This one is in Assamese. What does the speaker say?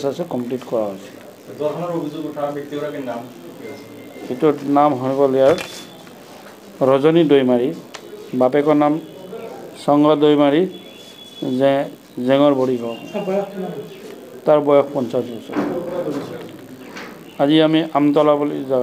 আছে কমপ্লিট কৰা হৈছে সেইটোত নাম হৈ গ'ল ইয়াৰ ৰজনী দৈমাৰী বাপেকৰ নাম চংগ দৈমাৰী জে জেঙৰ ভৰি হওক তাৰ বয়স পঞ্চাছ বছৰ আজি আমি আমতলা বুলি জেগাত